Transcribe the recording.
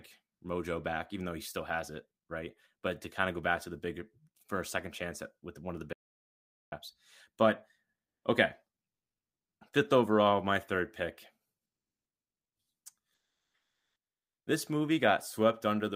like mojo back, even though he still has it, right? But to kind of go back to the bigger for a second chance at, with one of the bigger perhaps. But okay, fifth overall, my third pick. This movie got swept under the